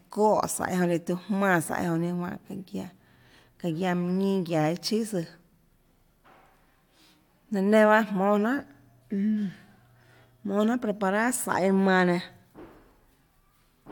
guiaâ çoè saiê jonã tiuã jmánã saiê jonã líã ninâ juáhãçaã guiánhã minã ñinâ guiaå iâ chíà søãlaã nenã bahâ jmónâ jnanhàjmónâ jnanhà preparar saiê manã nenã